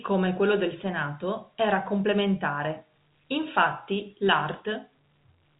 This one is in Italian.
come quello del Senato, era complementare; infatti l'art.